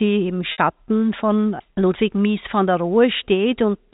die im Schatten von Ludwig Mies van der Rohe steht und die